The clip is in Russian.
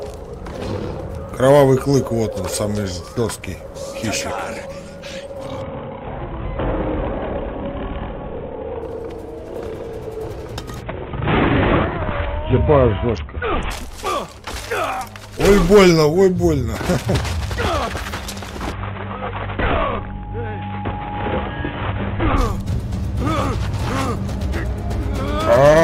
Кровавый клык, вот он, самый жесткий хищник. Еба жестко. Ой, больно, ой, больно. А